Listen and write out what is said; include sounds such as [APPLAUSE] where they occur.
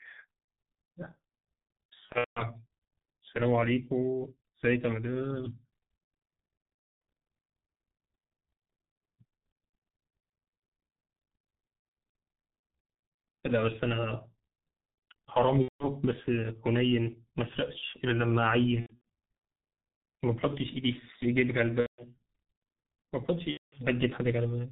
[LAUGHS] السلام عليكم السلام عليكم ازيك يا مدام لا بس انا حرامي اه بس هنين ما اسرقش الا لما اعين ما بحطش ايدي في جيب غلبان ما بحطش في جيب حد غلبان